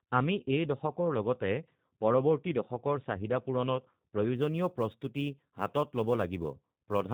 আমি এই দশকৰ লগতে পৰৱৰ্তী দশকৰ চাহিদা পূৰণত প্ৰয়োজনীয় প্ৰস্তুতি হাতত ল'ব লাগিবঃ